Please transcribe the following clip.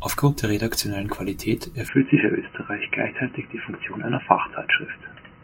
Aufgrund der redaktionellen Qualität erfüllt sie für Österreich gleichzeitig die Funktion einer Fachzeitschrift.